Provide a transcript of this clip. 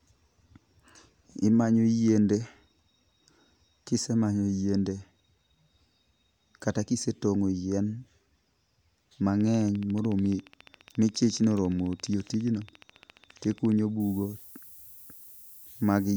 Imanyo yiende. Kisemanyo yiende kata kisetong'o yien mang'eny moromi michich ni oromo tiyo tijno tikunyo bugo mag